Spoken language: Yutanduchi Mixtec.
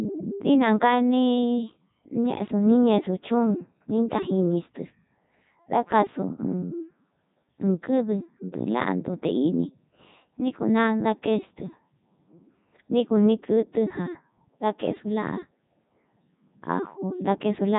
ndinanka nii niñexu niñexu chún, nitanjinixtu ndakaxun uun ukudu kulanduu ndini nikula ndakexte, niku nikutuján ndakexuu la'a ajo lakexu la